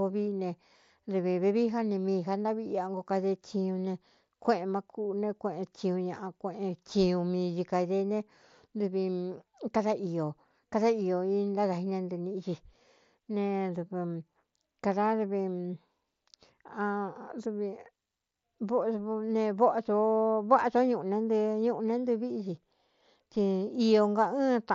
vií ne dɨvī vivií já ni miī ja ntaꞌviꞌi iꞌa nko kade chiñu ne kueꞌēn má kuꞌu né kueꞌen thiñu ñaꞌa kueꞌen chiñu mii i kaireé ne dɨvi kadakada iō i ntádāginé ntɨ niꞌi xi ne dɨvi kada dviadvv ne vóꞌdōo váꞌa choó ñuꞌū ne ntɨ ñuꞌu ne ntɨ víꞌi di tsi iō nga ɨn